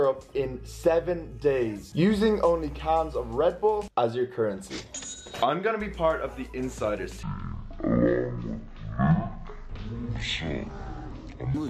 Europe in seven days using only cans of Red Bull as your currency. I'm gonna be part of the Insiders team, along with Luke. What's up? I'm Luke.